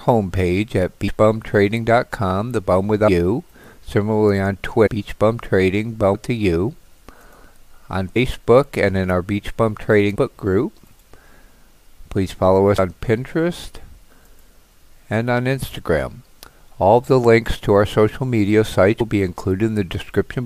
homepage at beachbumtrading.com, the bum without U. Similarly on Twitter, Beach Bum Trading, Bum without the U. On Facebook and in our Beach Bum Trading Facebook group. Please follow us on Pinterest and on Instagram. All the links to our social media sites will be included in the description